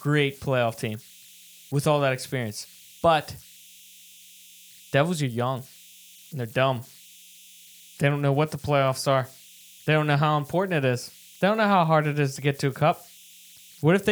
great playoff team with all that experience. But Devils are young and they're dumb. They don't know what the playoffs are. They don't know how important it is. They don't know how hard it is to get to a cup. What if they